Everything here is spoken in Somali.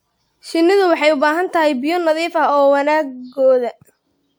Shinnidu waxay u baahan tahay biyo nadiif ah wanaaggooda.